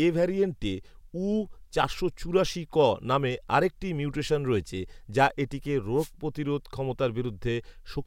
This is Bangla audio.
এ ভ্যারিয়েন্টে উ চারশো চুরাশি ক নামে আরেকটি মিউটেশন রয়েছে যা এটিকে রোগপ্রতিরোধ ক্ষমতার বিরুদ্ধে